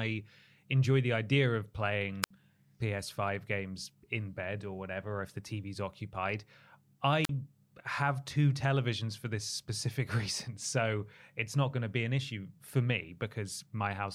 I enjoy the idea of playing PS5 games in bed or whatever, or if the TV's occupied, I have two televisions for this specific reason. So it's not going to be an issue for me because my